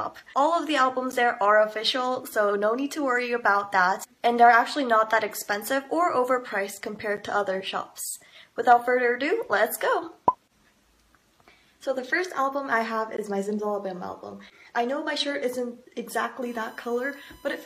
Shop. All of the albums there are official, so no need to worry about that. And they're actually not that expensive or overpriced compared to other shops without further ado, let's go! So the first album I have is my Zims album. I know my shirt isn't exactly that color, but it